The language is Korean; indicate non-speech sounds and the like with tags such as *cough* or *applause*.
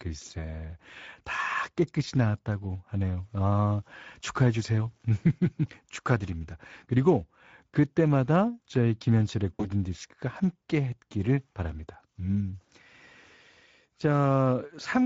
글쎄, 다 깨끗이 나왔다고 하네요. 아, 축하해주세요. *laughs* 축하드립니다. 그리고 그때마다 저희 김현철의 골든디스크가 함께 했기를 바랍니다. 음. 자,